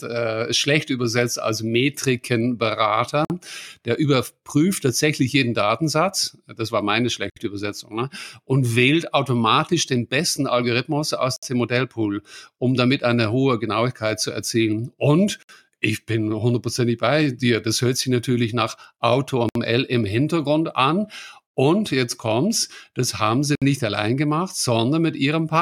äh, schlecht übersetzt als Metrikenberater gemacht Der überprüft tatsächlich jeden Datensatz. Das war meine schlechte Übersetzung. Ne? Und wählt automatisch den besten Algorithmus aus dem Modellpool, um damit eine hohe Genauigkeit zu erzielen. Und ich bin hundertprozentig bei dir. Das hört sich natürlich nach AutoML im Hintergrund an. Und jetzt kommt's. Das haben sie nicht allein gemacht, sondern mit ihren